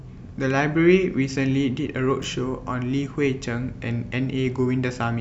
The Library recently did A roadshow on Li Hui Cheng and N A Govindasamy